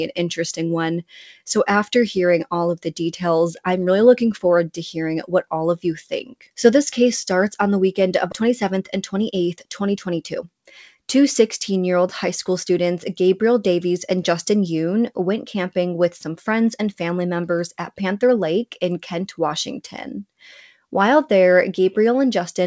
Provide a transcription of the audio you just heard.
an interesting one. So, after hearing all of the details, I'm really looking forward to hearing what all of you think. So, this case starts on the weekend of 27th and 28th, 2022. Two 16 year old high school students, Gabriel Davies and Justin Yoon, went camping with some friends and family members at Panther Lake in Kent, Washington. While there, Gabriel and Justin